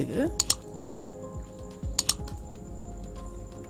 එක